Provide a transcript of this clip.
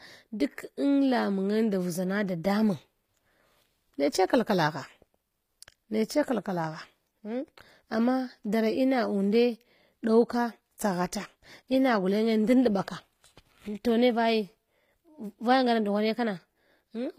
dak’an lamangenda vʒama dadamang neche kalkalagha neche kalkalagha amma dara ina unde ɗow ka tsaghata inagh gulange ndan ndɓa ka toh ne vayi v’vaya ngana ɗughwane kama dim